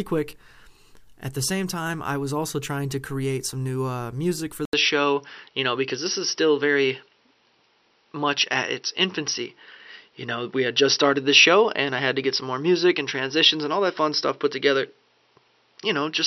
quick. At the same time, I was also trying to create some new uh, music for this show, you know, because this is still very much at its infancy. You know, we had just started the show and I had to get some more music and transitions and all that fun stuff put together you know, just